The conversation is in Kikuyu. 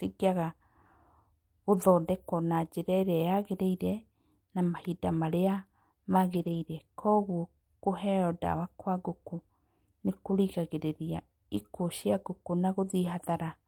cingĩaga gũthondekwo na njĩra ĩrĩa yagĩrĩire na mahinda marĩa magĩrĩire. Kũoguo kũheo ndawa kwa ngũkũ nĩ kũrigagĩrĩria ikuũ cia ngũkũ na gũthiĩ hathara